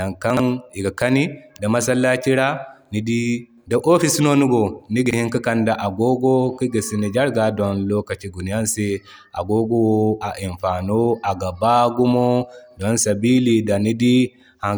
nan kan iga kani di masallaci ra. Ni dii ofis ra no ni go niga hini ki kande agogo ki gisi ni gyara ga don lokaci guna yan se. Agogo a imfano aga ba gumo, don sabili da ni dii har